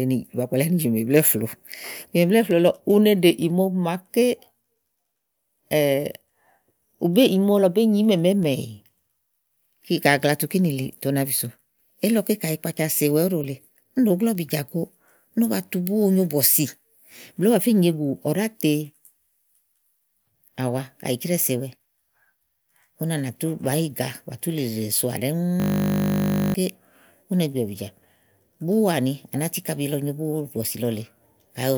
le ni jìmèblɛ̀flòo íìmèblɛ̀flòo lɔ, une ɖè ìmo màaké ìmo lɔ bèé nyì ímɛ̀mɛ́ɛ̀mɛ̀ ka à gagla tu kínì li ètè ú nàá bisòo elílɔ ké kàɖi ikpaca sèewɛ óɖò lèe, úni ɖòo glóò ɔ̀bìjà go ówó batu buwo nyo bɔ̀sì blɛ̀ɛ ówó bà fé nyèegù ɔ̀ɖátèe àwa kayi ìcrɛ́ɛ sèewɛ úni à nà tú bàá yi gàa bàtú ɖèɖè soà ɖɛ́ŋúú màaké úni gbì ɔ̀bìjà búwo àni à nàáa tu íkabi lɔ nyo búwo bɔ̀sì lɔ lèe kayi